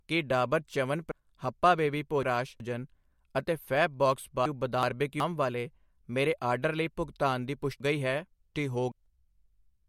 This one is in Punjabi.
ਕੀ ਡਾਬਰ ਚਯਵਨਪ੍ਰਕਾਸ਼, ਹੱਪਾ ਬੇਬੀ ਭੋਜਨ ਅਤੇ ਫੈਬਬਾਕਸ ਬਾਰਬੇਕਿਊ ਬਦਾਮ ਵਾਲੇ ਮੇਰੇ ਆਰਡਰ ਲਈ ਭੁਗਤਾਨ ਦੀ ਪੁਸ਼ਟੀ ਹੋ ਗਈ ਹੈ?